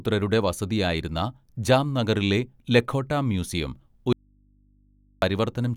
രജപുത്രരുടെ വസതിയായിരുന്ന ജാംനഗറിലെ ലഖോട്ട മ്യൂസിയം പരിവർത്തനം